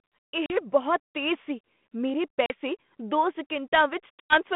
ਇਹ ਬਹੁਤ ਤੇਜ਼ ਸੀ ਮੇਰੇ ਪੈਸੇ ਦੋ ਸਕਿੰਟਾਂ ਵਿੱਚ ਟਰਾਂਸਫਰ